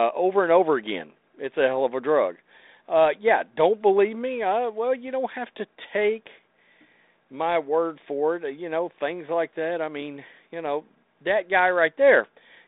uh, over and over again. It's a hell of a drug. Uh, yeah, don't believe me? Uh, well, you don't have to take my word for it. You know, things like that. I mean, you know, that guy right there.